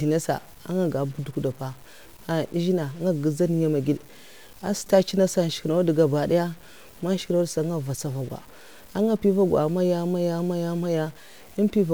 nnga sa èn ga mbudukda mpa n ndizna ma mbudzan myèm n è gèd nga mvutsa nga mpi nvugwa maya maya maya